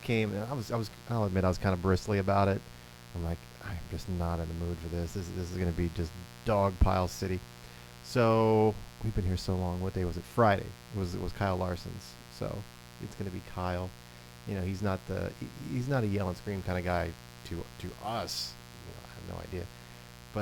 came and I was, I was, I'll admit, I was kind of bristly about it. I'm like, I'm just not in the mood for this. This, this is going to be just dog pile city. So we've been here so long. What day was it? Friday it was it was Kyle Larson's. So it's gonna be Kyle. You know, he's not the he's not a yell and scream kind of guy to to us, you know, I have no idea. But